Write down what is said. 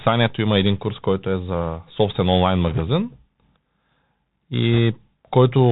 описанието има един курс, който е за собствен онлайн магазин и който